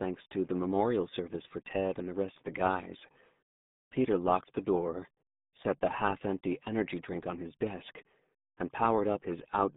thanks to the memorial service for Ted and the rest of the guys. Peter locked the door, set the half empty energy drink on his desk, and powered up his